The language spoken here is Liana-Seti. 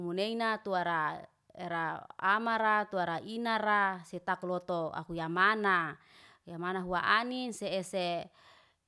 yakumunaina tuara ra amara tuara inara setaklotoi aku yamana. Yamana huan anin se ese